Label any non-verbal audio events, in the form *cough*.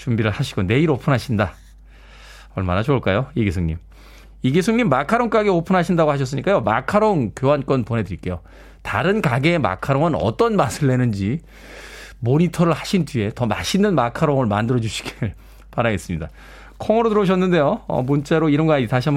준비를 하시고 내일 오픈하신다. 얼마나 좋을까요? 이기숙님. 이기숙님 마카롱 가게 오픈하신다고 하셨으니까요. 마카롱 교환권 보내드릴게요. 다른 가게의 마카롱은 어떤 맛을 내는지 모니터를 하신 뒤에 더 맛있는 마카롱을 만들어 주시길 *laughs* 바라겠습니다. 콩으로 들어오셨는데요. 어, 문자로 이런 거 아이디 다시 한번